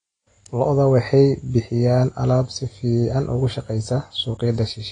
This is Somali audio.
Lo'da lo'da waxay bixiyaan alaab si fiican uga shaqeysa suuqyada